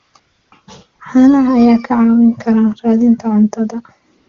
Caanaha ayaa kaa caawin kara raadinta cuntada.